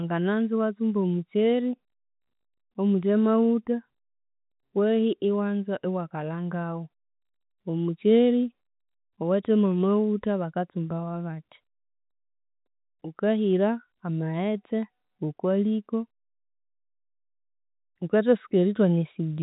wangananza iwatsumba omukyeri omuthe amaghutha, kwehi iwanza iwakalhangawu, omukyeri owathe mwa maghutha bakatsumba w'abathya; wukahira amaghetse w'okwa liko, wukathatsuka erithwana esigiri,